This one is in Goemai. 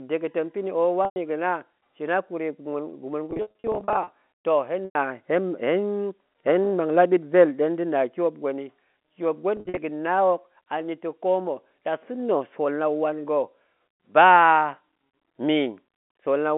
dega tem pa̱ni oh wani ga̱na shin hakuri gu muan gu yok tyop a toh hen na hen hen mang la ɓit vel ɗe hen da̱ na tyop gwen yi, tyop gwen de ga̱n na hok anita̱ ko mma̱ nɗasa̱na̱ sool lawan ga̱ ba a mii, sool